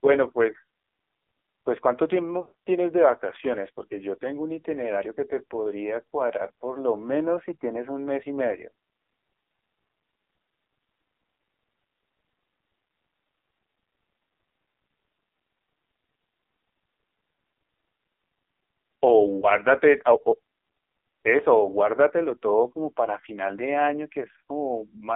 Bueno, pues, pues ¿cuánto tiempo tienes de vacaciones? Porque yo tengo un itinerario que te podría cuadrar por lo menos si tienes un mes y medio. O guárdate, o- o eso, o guárdatelo todo como para final de año, que es como más